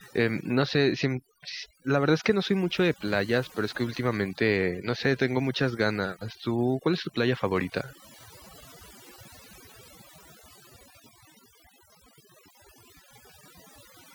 Em, no sé, siem- s- la verdad es que no soy mucho de playas, pero es que últimamente, no sé, tengo muchas ganas. ¿Tú, cuál es tu playa favorita?